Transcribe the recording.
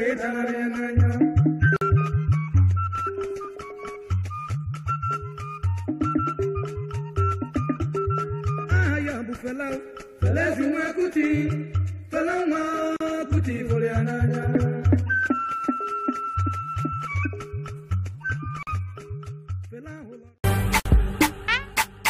ịtanarị ya anya. felau felezimwe kuti felauma kuti voleananya